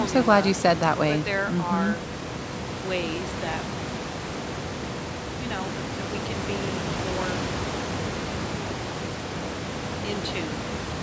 formula. I'm so glad you said that way. But there mm-hmm. are ways that you know, that we can be more um, in tune